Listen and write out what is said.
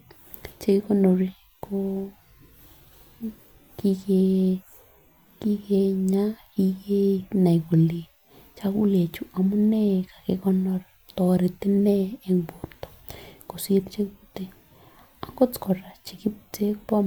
chekikonor ko kikeenya kikenai kole chakulechu amunee sikekonor toreti nee en borto kosir chekibute. Ako koraa chekibute bo